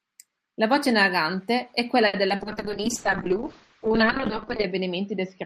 La voce narrante è quella della protagonista, Blue, un anno dopo gli avvenimenti